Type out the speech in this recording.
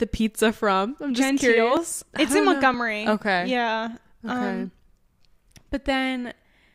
the pizza from? I'm just Gentiles. curious. It's in know. Montgomery. Okay. Yeah. Okay. Um, but then